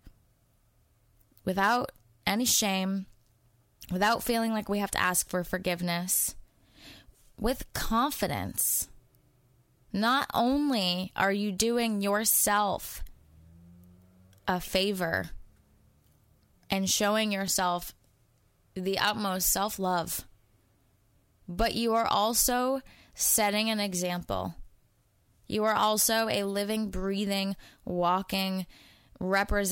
without any shame, without feeling like we have to ask for forgiveness, with confidence not only are you doing yourself a favor and showing yourself the utmost self love, but you are also setting an example. You are also a living, breathing, walking